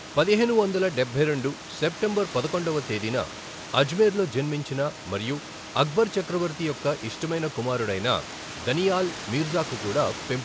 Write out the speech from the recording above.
పదిహేను వందల డబ్బై రెండు సెప్టెంబర్ పదకొండవ తేదీన ఆజ్మీర్ లో జన్మించిన మరియు అక్బర్ చక్రవర్తి యొక్క ఇష్టమైన కుమారుడైన దనియాల్ మీర్జాకు కూడా